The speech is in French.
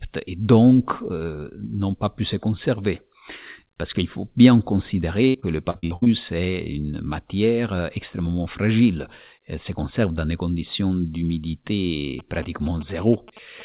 et donc euh, n'ont pas pu se conserver. Parce qu'il faut bien considérer que le papyrus est une matière euh, extrêmement fragile. Elle se conserve dans des conditions d'humidité pratiquement zéro.